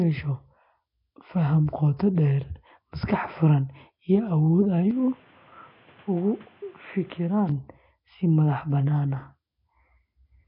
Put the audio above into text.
yeeshaan faham qoto dheer, maskax furan, iyo awood ay ugu fikiraan si madax-bannaan.